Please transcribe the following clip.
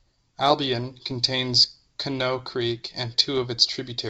Albion contains Conneaut Creek and two of its tributaries.